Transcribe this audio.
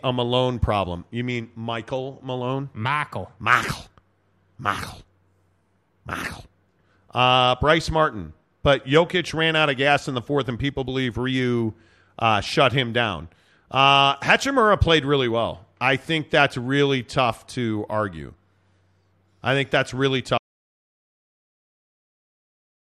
a Malone problem. You mean Michael Malone? Michael. Michael. Michael. Michael. Uh, Bryce Martin. But Jokic ran out of gas in the fourth, and people believe Rui uh, shut him down. Uh, Hachimura played really well. I think that's really tough to argue. I think that's really tough